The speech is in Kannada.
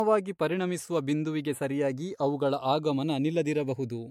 ಸಮವಾಗಿ ಪರಿಣಮಿಸುವ ಬಿಂದುವಿಗೆ ಸರಿಯಾಗಿ ಅವುಗಳ ಆಗಮನ ನಿಲ್ಲದಿರಬಹುದು.